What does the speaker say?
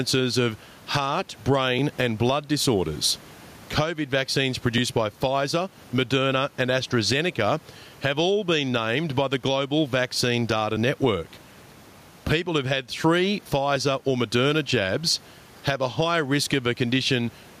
occurrences of heart, brain, and blood disorders. COVID vaccines produced by Pfizer, Moderna, and AstraZeneca have all been named by the Global Vaccine Data Network. People who've had three Pfizer or Moderna jabs have a higher risk of a condition